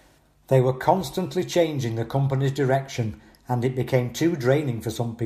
They were constantly changing the company's direction, and it became too draining for some